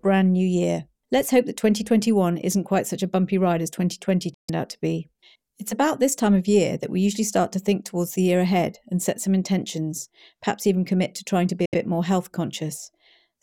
brand new year. Let's hope that 2021 isn't quite such a bumpy ride as 2020 turned out to be. It's about this time of year that we usually start to think towards the year ahead and set some intentions, perhaps even commit to trying to be bit more health conscious.